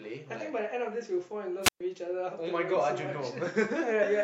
I think by the end of this we will fall in love each other after knowing so much right ya you